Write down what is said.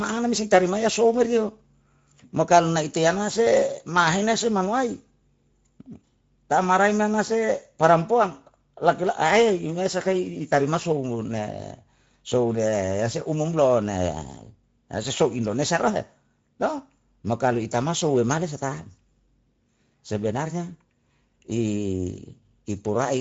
ana seng tarimaya sou merei mo karna ite yana se mahena se manuwai ta maraina se parampuang a ei um hiya sakai i tarima sou sou re se umum lo niye he si sou indonesia lo he mo kalu i tamaso waemale sa ta hahan. Sebenarnya i, i purai